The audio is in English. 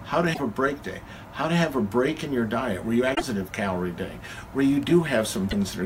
how to a break day, how to have a break in your diet where you actually positive calorie day, where you do have some things that are